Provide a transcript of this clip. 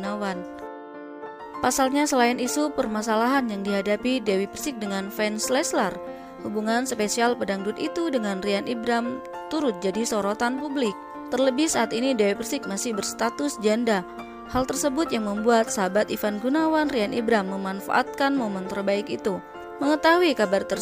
Gunawan. Pasalnya selain isu permasalahan yang dihadapi Dewi Persik dengan fans Leslar, hubungan spesial pedangdut itu dengan Rian Ibram turut jadi sorotan publik. Terlebih saat ini Dewi Persik masih berstatus janda, Hal tersebut yang membuat sahabat Ivan Gunawan Rian Ibram memanfaatkan momen terbaik itu. Mengetahui kabar